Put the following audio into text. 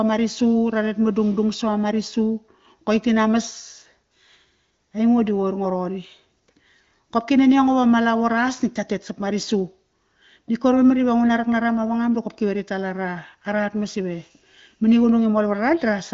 savama risu, ra ret ma dungdung sava ma risu, koitina mas. Aingo di qoir ngo roqori. Kopki naniango vama lavo ras nitk tatet sapma risu. Natk koir memar iva nguna rak nara mavangam dakopkive ri tal ara aratmas ive mani qunung i mol varara da ras